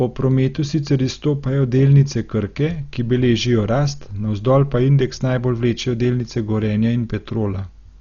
Po prometu sicer izstopajo delnice Krke, ki beležijo rast, navzdol pa indeks najbolj vlečejo delnice Gorenja in Petrola.